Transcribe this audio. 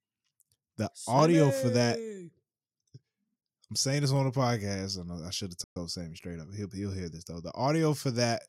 The audio for that I'm saying this on the podcast, and I should have told Sammy straight up. He'll he'll hear this though. The audio for that